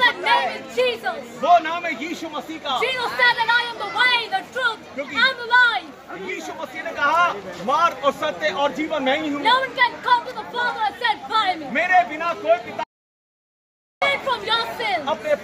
सकता है वो नाम है यीशु मसीह का Jesus said that I am the way मार्ग और सत्य और जीवन मैं ही हूँ मेरे बिना कोई पिता सकता अपने